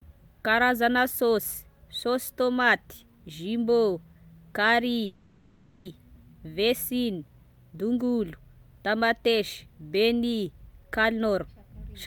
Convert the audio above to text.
Karazana saosy: saosy tômaty, jumbo, carry, vesin, dongolo, tamatesy, benny, calnort,